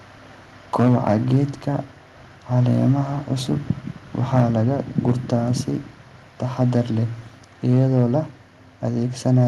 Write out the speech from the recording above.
waxaa laga gurtaa si taxaada